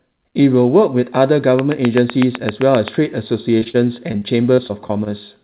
it will work with other government agencies as well as trade associations and chambers of commerce